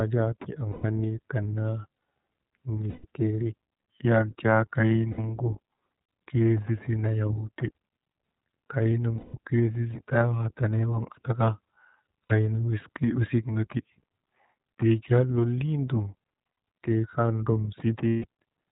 kaa tii aŋaa niyek kan naa niskeerik yak jaa kaynungu keesisi nayawti kaynu keesisi tawaa tenee waŋ andaka kaynu « hesitation» wisik nu ti. Tii jaa lolli dum tii kaa «hesitation»